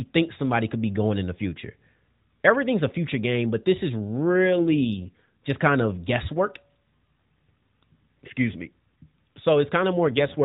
think somebody could be going in the future. Everything's a future game, but this is really just kind of guesswork. Excuse me. So it's kind of more guesswork